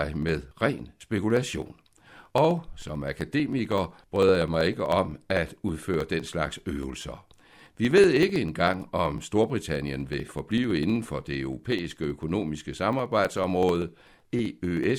med ren spekulation og som akademiker bryder jeg mig ikke om at udføre den slags øvelser. Vi ved ikke engang, om Storbritannien vil forblive inden for det europæiske økonomiske samarbejdsområde, EØS,